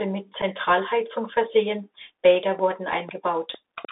mit Zentralheizung versehen; Bäder wurden eingebaut.